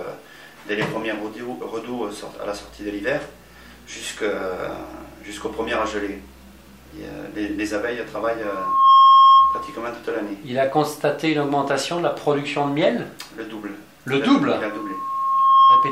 dès les premiers redoux, euh, à la sortie de l'hiver, euh, jusqu'aux premières à geler, les, les, abeilles travaillent pratiquement toute l'année. Il a constaté une augmentation de la production de miel Le double. Le double Il a doublé.